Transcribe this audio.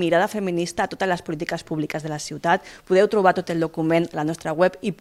mirada feminista a totes les polítiques públiques de la ciutat. Podeu trobar tot el document a la nostra web i